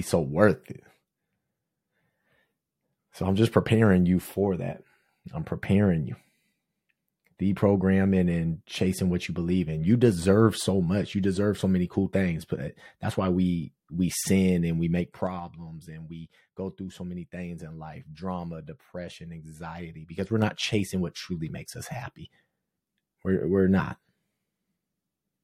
so worth it. So I'm just preparing you for that. I'm preparing you. Deprogramming and chasing what you believe in. You deserve so much. You deserve so many cool things. But that's why we we sin and we make problems and we go through so many things in life, drama, depression, anxiety, because we're not chasing what truly makes us happy. We're we're not